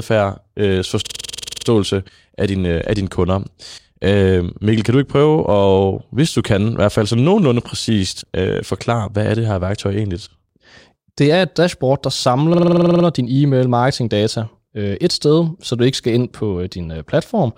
adfærdsforståelse øh, af, din, af dine kunder. Øh, Mikkel, kan du ikke prøve, og hvis du kan, i hvert fald så nogenlunde præcist, øh, forklare, hvad er det her værktøj egentlig? Det er et dashboard, der samler din e-mail marketing data øh, et sted, så du ikke skal ind på øh, din øh, platform.